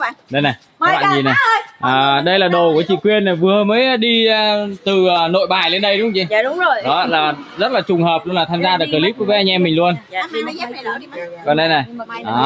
bạn đây này Mai các bạn nhìn này à, đây là đồ của chị quyên này vừa mới đi à, từ à, nội bài lên đây đúng không chị dạ đúng rồi đó là rất là trùng hợp luôn là tham gia dạ, được clip của anh em mình luôn dạ, còn đây này